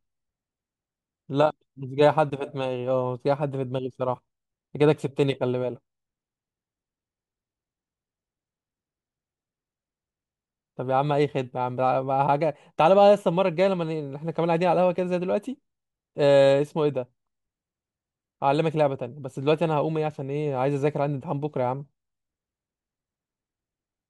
لا مش جاي حد في دماغي اه مش جاي حد في دماغي بصراحة أنت كده كسبتني خلي بالك طب يا عم اي خدمة يا عم تع- بقى حاجة تعالى بقى لسه المرة الجاية لما ن- احنا كمان قاعدين على القهوة كده زي دلوقتي أه... اسمه ايه ده هعلمك لعبة تانية بس دلوقتي انا هقوم ايه عشان ايه عايز اذاكر عندي امتحان بكرة يا عم